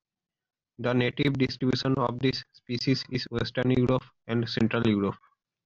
The native distribution of this species is Western Europe and Central Europe.